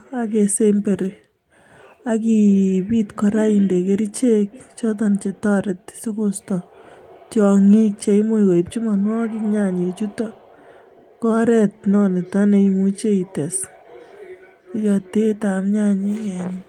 ak kesemberi aki ipit kora indee kerichek choto che toreti sikoisto tiongik che imuch koipchi mianwokik nyanyek chuto ko oret nito ne imuchi ites iyatetab nyanyek eng.